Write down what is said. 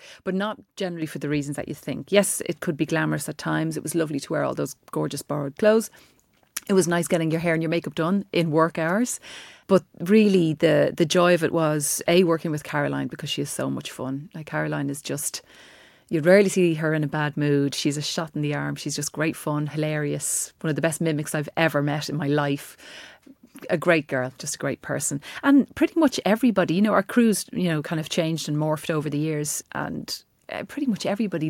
but not generally for the reasons that you think. Yes, it could be glamorous at times. It was lovely to wear all those gorgeous borrowed clothes, it was nice getting your hair and your makeup done in work hours. But really, the, the joy of it was A, working with Caroline because she is so much fun. Like, Caroline is just, you rarely see her in a bad mood. She's a shot in the arm. She's just great fun, hilarious, one of the best mimics I've ever met in my life a great girl, just a great person. And pretty much everybody, you know, our crews, you know, kind of changed and morphed over the years and eh, pretty much everybody